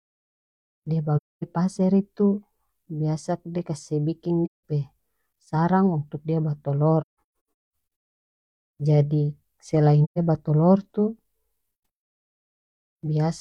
dia bagale paser itu biasa dia kase biking pe sarang untuk dia batolor jadi selain batolor tu biasa